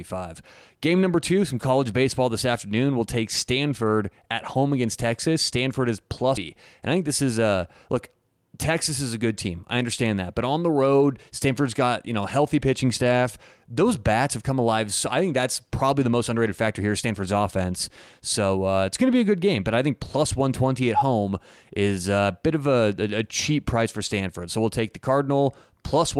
Game number two, some college baseball this afternoon. We'll take Stanford at home against Texas. Stanford is plus And I think this is, uh, look, Texas is a good team. I understand that. But on the road, Stanford's got, you know, healthy pitching staff. Those bats have come alive. So I think that's probably the most underrated factor here, Stanford's offense. So uh, it's going to be a good game. But I think plus 120 at home is a bit of a, a cheap price for Stanford. So we'll take the Cardinal plus